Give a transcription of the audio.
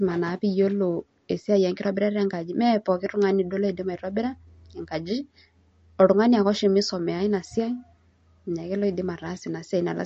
naa piiyiolo esiai enkitobirata enkaji. Mee pooki tung'ani duo loidim aitobira enkaji, oltung'ani ake oshomo aisomea ina siai nye ake loidim ataasa ina siai, naa